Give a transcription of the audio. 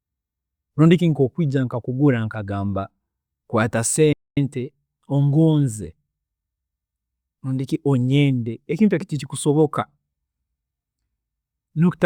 rundi ki nkoku nkwiija nkakugura nkagamba kwaata sente ongonze, rundi ki onyende, ekintu eki tikikusoboka, mbere